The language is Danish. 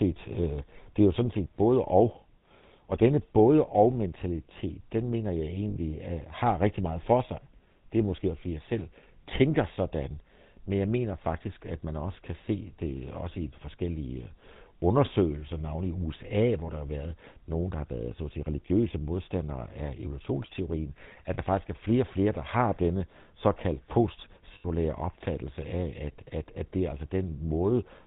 set, øh, det er jo sådan set både og. Og denne både og mentalitet, den mener jeg egentlig øh, har rigtig meget for sig. Det er måske også fordi jeg selv tænker sådan. Men jeg mener faktisk, at man også kan se det også i forskellige øh, undersøgelser, navnet i USA, hvor der har været nogen, der har været så at sige, religiøse modstandere af evolutionsteorien, at der faktisk er flere og flere, der har denne såkaldt postsekulære opfattelse af, at, at, at det er altså den måde,